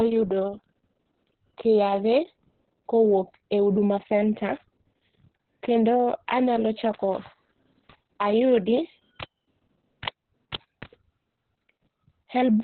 yudo KRA kowuok e Huduma Centre kendo anyalo chako ayudi Helb